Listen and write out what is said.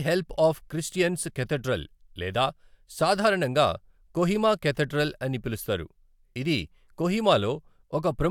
help of Christians cathedral లేదా సాధారణంగా Kohima cathedral అని పిలుస్తారు, ఇది కొహిమాలో ఒక